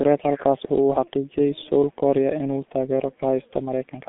halkaas oo uu u xaqiijiyay Seoul Korea in uu taageero ka haysto Maraykanka.